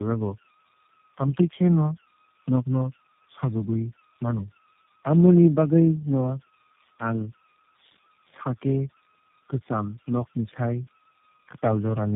chajago amtwui khe no nogno sajogui mano. Amoni bagwui no ang saak khe kwcham nog ni sai kwtal jorani